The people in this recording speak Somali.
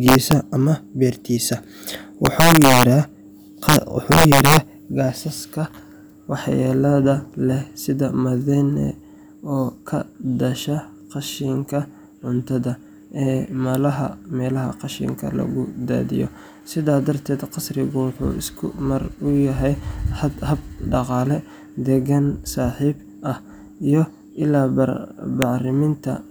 gurigiisa ama beertiisa. Wuxuu yareeyaa gaasaska waxyeellada leh sida methane oo ka dhasha qashinka cuntada ee meelaha qashinka lagu daadiyo. Sidaas darteed, qasrigu wuxuu isku mar u yahay hab dhaqaale, deegaan-saaxiib ah, iyo il bacriminta